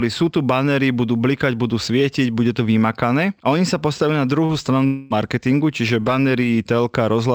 sú tu banery, budú blikať, budú svietiť, bude to vymakané. A oni sa postavili na druhú stranu marketingu, čiže banery, telka, rozhlas,